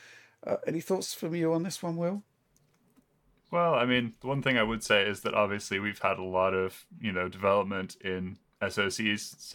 Uh, any thoughts from you on this one, Will? Well, I mean, the one thing I would say is that obviously we've had a lot of you know development in SOCs